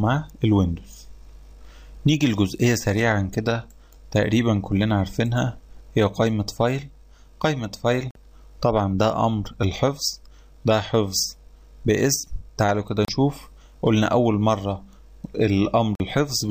مع الويندوز نيجي لجزئية سريعا كده تقريبا كلنا عارفينها هي قائمة فايل قائمة فايل طبعا ده أمر الحفظ ده حفظ باسم تعالوا كده نشوف قلنا أول مرة الأمر الحفظ